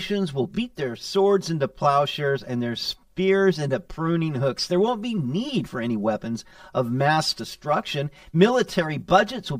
nations will beat their swords into plowshares and their spears into pruning hooks. There won't be need for any weapons of mass destruction. Military budgets will